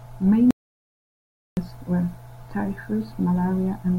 Main death were typhus, malaria, and